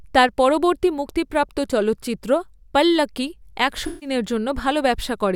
তাঁর পরবর্তী মুক্তিপ্রাপ্ত চলচ্চিত্র ‘পল্লক্কি’ একশো দিনের জন্য ভালো ব্যবসা করে।